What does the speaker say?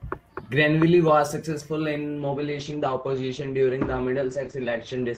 Grenville was successful in mobilising the opposition during the Middlesex election